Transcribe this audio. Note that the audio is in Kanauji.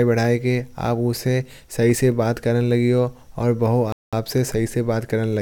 बढ़ाते बढ़ाते आप उससे सही से बात करने लगें। और वो आपसे सही से बात करने